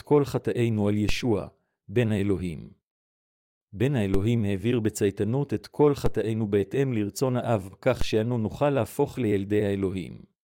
כל חטאינו על ישוע, בן האלוהים. בן האלוהים העביר בצייתנות את כל חטאינו בהתאם לרצון האב, כך שאנו נוכל להפוך לילדי האלוהים.